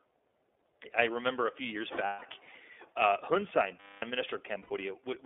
I remember a few years back, uh, Hun Sen, the prime minister of Cambodia, w-